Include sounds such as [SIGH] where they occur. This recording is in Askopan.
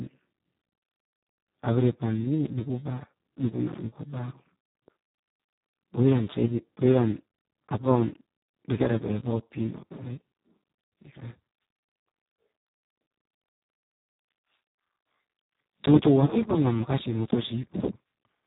avere pan ni [UNINTELLIGIBLE] mikuna mikupa oiran sepit oiran apaum dika repai apaup pinaberai, eraim. Tuto wapip anam makasi matosi. [UNINTELLIGIBLE]